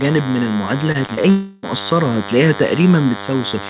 جانب من المعادلة هتلاقيها مقصرة هتلاقيها تقريبا بتساوي صفر